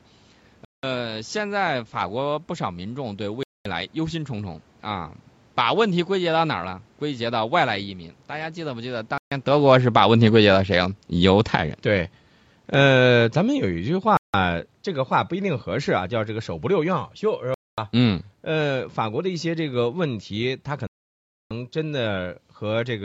呃，现在法国不少民众对未来忧心忡忡啊，把问题归结到哪儿了？归结到外来移民。大家记得不记得当年德国是把问题归结到谁啊？犹太人。对，呃，咱们有一句话，这个话不一定合适啊，叫这个手不溜用好秀，是吧？嗯。呃，法国的一些这个问题，他可能真的。和这个